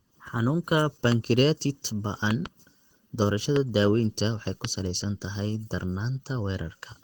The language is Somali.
Xanuunka pankreatit ba'an, doorashada daawaynta waxay ku salaysan tahay darnaanta weerarka.